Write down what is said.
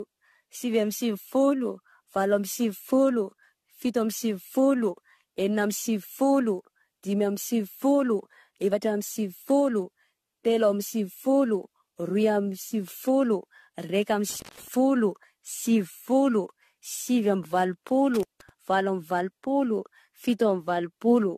sivy amby sivifolo, valo amby sivifolo, fito amby sivifolo, enina amby sivifolo, dimy amby sivifolo, efatra amby sivifolo, telo amby sivifolo, roy amby sivifolo, raika amby sivifolo, sivifolo, sivy amby valopolo, valo amby valopolo, fito amby valopolo.